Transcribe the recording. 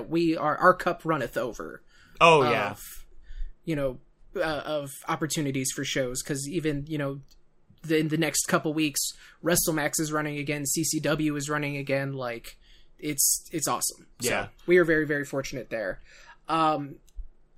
we are our cup runneth over. Oh yeah, you know, uh, of opportunities for shows because even you know, the, in the next couple weeks, WrestleMax is running again, CCW is running again. Like, it's it's awesome. Yeah, so we are very, very fortunate there. Um,